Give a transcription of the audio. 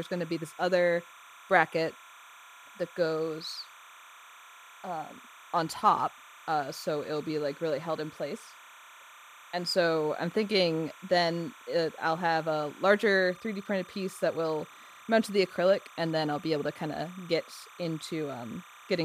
going to be this other bracket that goes um, on top. Uh, so it'll be like really held in place. And so I'm thinking then it, uh, I'll have a larger 3D printed piece that will mount to the acrylic, and then I'll be able to kind of get into um, getting